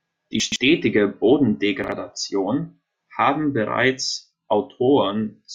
Die stetige Bodendegradation haben bereits Autoren